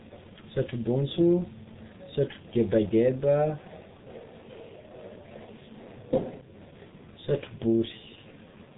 satrobontsino, satroko gebageba, satrobory.